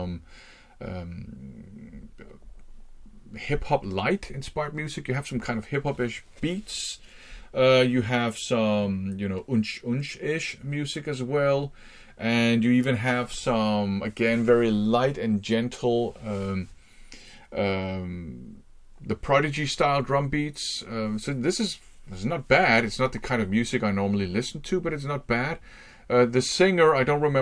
um, hip hop light inspired music, you have some kind of hip hop ish beats. Uh, you have some, you know, unch unch ish music as well, and you even have some, again, very light and gentle um, um, the Prodigy style drum beats. Um, so this is, is not bad. It's not the kind of music I normally listen to, but it's not bad. Uh, the singer, I don't remember